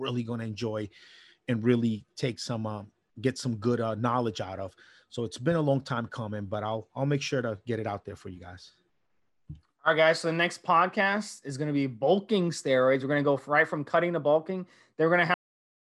really going to enjoy and really take some, um, get some good uh, knowledge out of. So it's been a long time coming, but I'll I'll make sure to get it out there for you guys. All right, guys. So the next podcast is going to be bulking steroids. We're going to go right from cutting to bulking. They're going to have